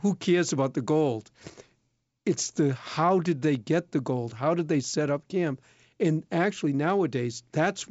who cares about the gold? It's the how did they get the gold? How did they set up camp? And actually, nowadays, that's